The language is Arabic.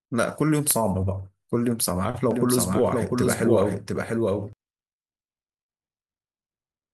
لا كل يوم صعب بقى كل يوم صعب عارف لو كل اسبوع ح- تبقى حلوه قوي